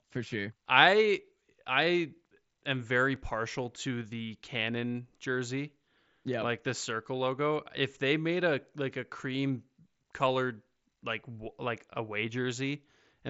for sure. I I am very partial to the cannon jersey. Yeah. Like the circle logo. If they made a like a cream colored like like away jersey